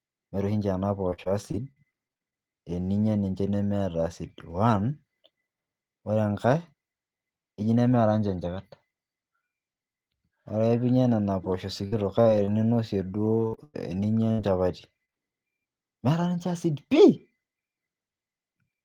oshi ninje neena poshok acid]teninyia ninje nemeeta one ore enkae nemeeta ninje nchikat orepinyia Nena poshok sikitok kake teninosie duo teninyia chapati meeta ninje acid pii